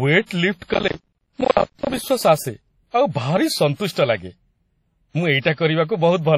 Wait lift କଲେ ମୋର ଆତ୍ମବିଶ୍ଵାସ ଆସେ ଆଉ ଭାରି ସନ୍ତୁଷ୍ଟ ଲାଗେ । ମୁଁ ଏଇଟା କରିବାକୁ ବହୁତ